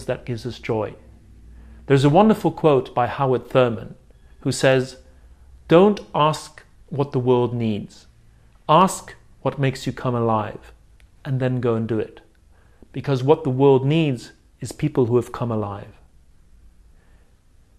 that gives us joy? There's a wonderful quote by Howard Thurman who says, Don't ask what the world needs. Ask what makes you come alive, and then go and do it. Because what the world needs is people who have come alive.